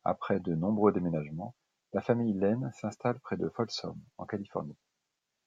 Après de nombreux déménagements, la famille Layne s’installe près de Folsom en Californie.